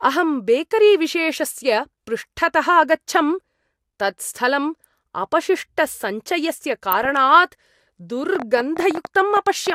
अहं बेकरीविशेषस्य पृष्ठतः अगच्छम्, तत् स्थलं अपशिष्टसञ्चयस्य कारणात् दुर्गन्धयुक्तं अपश्यम्।